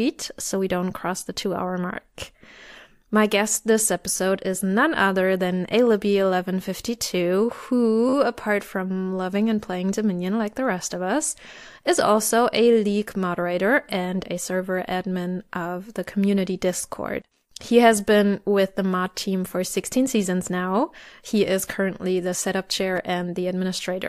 sweet so we don't cross the two hour mark. My guest this episode is none other than Alibby1152, who, apart from loving and playing Dominion like the rest of us, is also a League moderator and a server admin of the community Discord. He has been with the mod team for 16 seasons now. He is currently the setup chair and the administrator.